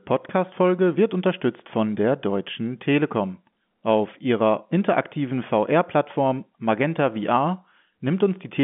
Podcast-Folge wird unterstützt von der Deutschen Telekom. Auf ihrer interaktiven VR-Plattform Magenta VR nimmt uns die